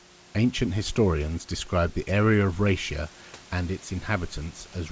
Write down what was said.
Ancient historians described the area as Raetia and its inhabitants as